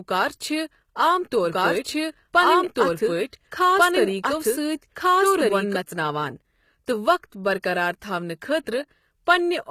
گلوکار چھِ عام طور پٲٹھۍ پنٕنۍ اتھہٕ خاص طریقو سۭتۍ ہیوٚر بوٚن نژناوان تہٕ وقت برقرار تھاونہٕ خٲطرٕ پننِہ